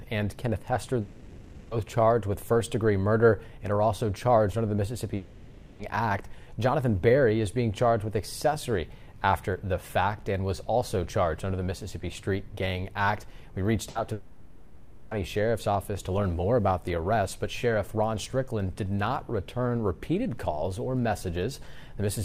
and Kenneth Hester both charged with first-degree murder and are also charged under the Mississippi Act. Jonathan Berry is being charged with accessory after the fact and was also charged under the Mississippi Street Gang Act. We reached out to County Sheriff's Office to learn more about the arrest, but Sheriff Ron Strickland did not return repeated calls or messages. The Mississippi